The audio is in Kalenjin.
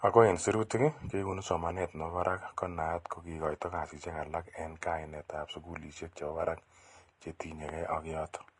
Ako eng sirutik ,kekonu somanet nebo barak ko na at ko kikoitoi kasishek alak eng kainet ab sukulishek che bo barak che tinye kei ak yotok.